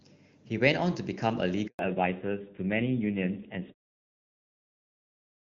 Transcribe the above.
he went on to become a legal advisors to many unions and spent more time on union matters